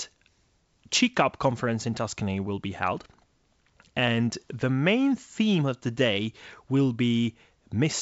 Cup conference in Tuscany will be held. And the main theme of the day will be